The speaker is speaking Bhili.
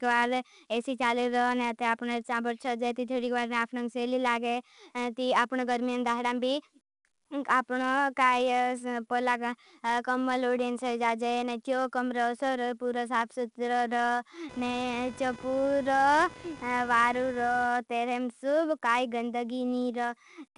ती आपनों गर्मियों दाहडां बीड। आपनों काई कमल ओडियों से जाज़े ने चो। कम रो सो रो पूरो साफ सुथ्र रो ने चो पूरो वारू। रो तेरे में सुभ काई गंदगी नी रो।